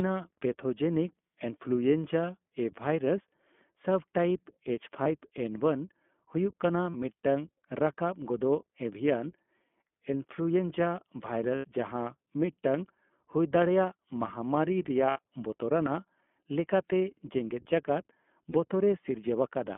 ᱟᱹᱰᱤᱱᱟᱜ pathogenic influenza A virus subtype H five N one ᱦᱩᱭᱩᱜ ᱠᱟᱱᱟᱭ ᱢᱤᱫᱴᱟᱝ ᱨᱟᱠᱟᱵ ᱜᱚᱫᱚᱜ ᱮᱵᱷᱤᱭᱟᱱ ᱤᱱᱯᱷᱩᱞᱩᱭᱮᱱᱡᱟ ᱵᱷᱟᱭᱨᱟᱥ ᱡᱟᱦᱟ ᱢᱤᱫᱴᱟᱝ ᱦᱩᱭᱫᱟᱲᱮᱜ ᱢᱟᱦᱟᱢᱟᱨᱤ ᱨᱮᱱᱟᱜ ᱵᱚᱛᱚᱨᱟᱱᱟᱜ ᱞᱮᱠᱟᱛᱮ ᱡᱮᱜᱮᱫ ᱡᱟᱠᱟᱫ ᱵᱚᱛᱚᱨᱮ ᱥᱤᱨᱡᱟᱹᱣ ᱟᱠᱟᱫᱟ